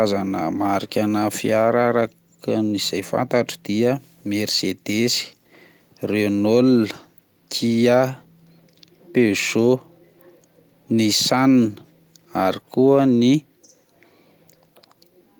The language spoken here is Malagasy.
karazana marika ana fiara araka izay fantatro dia: mercedesy, renault, KIA, peugeot, nissan, ary koa ny